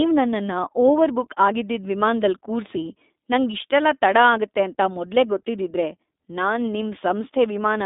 ನನ್ನನ್ನ ಓವರ್‌ಬುಕ್ ಆಗಿದ್ದಿದ್ ವಿಮಾನ್ದಲ್ ಕೂರ್ಸಿ ನಂಗ್‌ ಇಷ್ಟೆಲ್ಲ ತಡ ಆಗತ್ತೆ ಅಂತ ಮೊದ್ಲೇ ಗೊತ್ತಿದ್ದಿದ್ರೆ ನಾನ್ ನಿಮ್ ಸಂಸ್ಥೆ ವಿಮಾನನ